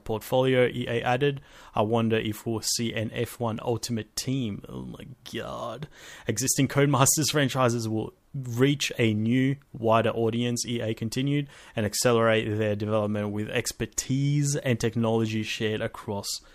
portfolio, EA added. I wonder if we'll see an F1 Ultimate Team. Oh my god. Existing Codemasters franchises will reach a new, wider audience, EA continued, and accelerate their development with expertise and technology shared across